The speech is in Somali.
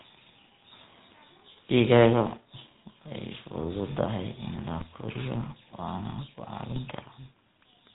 Digaagga way fududahay in la koriyo waana ku caawin karaan.